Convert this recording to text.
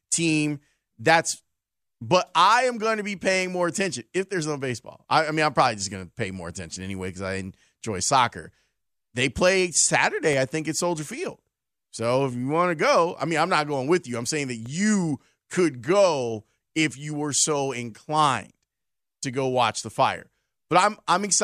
team that's, but I am going to be paying more attention if there's no baseball. I, I mean, I'm probably just going to pay more attention anyway because I enjoy soccer. They play Saturday, I think, at Soldier Field. So if you want to go, I mean, I'm not going with you. I'm saying that you could go if you were so inclined to go watch the fire. But I'm I'm